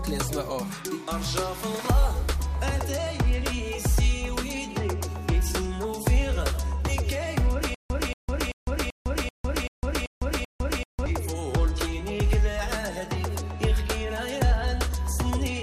sweater. I'm shuffling up, and